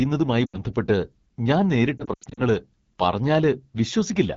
ചെയ്യുന്നതുമായി ബന്ധപ്പെട്ട് ഞാൻ നേരിട്ട പ്രശ്നങ്ങള് പറഞ്ഞാല് വിശ്വസിക്കില്ല.